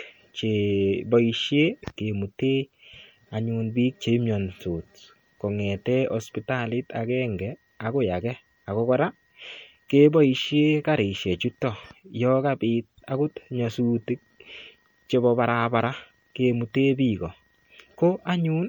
cheboishe kemutee anyun biik cheimiyonsot kong'ete hospitalit agenge akoi age ako kora keboishe karishechoto yo kabit akot nyasutik chebo barabara kemutee biko ko anyun